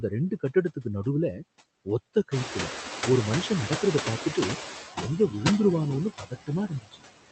ரெண்டு கட்டத்துக்கு நடுவுல, ஒத்தக்கயித்துல ஒரு மனுஷன் நடக்கிறத பார்த்துட்டு, எங்க விழுந்துருவானோனு பதட்டமா இருந்துச்சு.